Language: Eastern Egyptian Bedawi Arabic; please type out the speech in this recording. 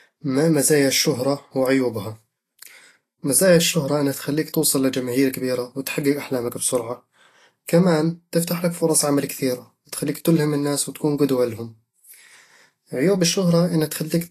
ما مزايا الشهرة وعيوبها؟ مزايا الشهرة انها تخليك توصل لجماهير كبيرة وتحقق أحلامك بسرعة كمان تفتح لك فرص عمل كثيرة وتخليك تُلهم الناس وتكون قدوة لهم عيوب الشهرة انها تخليك